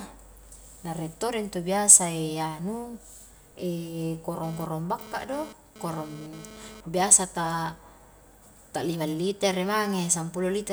na rie todo intu biasa anu, korong-korong bakka do, korong biasa tak-tak lima litere mange, sampulo litere